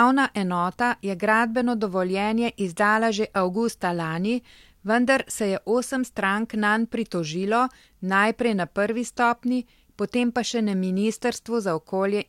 enota je gradbeno dovoljenje izdala že avgusta lani, vendar se je osem strank nanj pritožilo najprej na prvi stopnji, potem pa še na ministrstvu za okolje